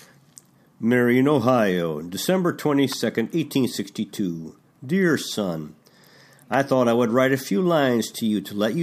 Marion, Ohio, December 22nd, 1862. Dear son, I thought I would write a few lines to you to let you